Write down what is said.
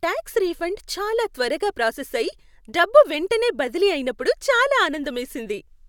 Talks refund చాలా త్వరగా process అయి, డబ్బు వెంటనే బదిలీ అయినప్పుడు చాలా ఆనందమేసింది.